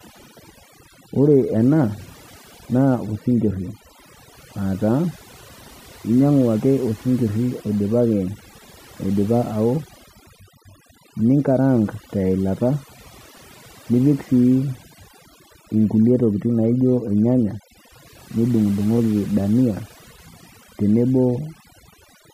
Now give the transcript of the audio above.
Ore ena naa osinkirri aataa inyang'u osinkirri oidipaki, oidipa awo, ninkarang teilata nipik sii inkulie tokitin naijo ilnyanya nidung'udung'oki dania tenebo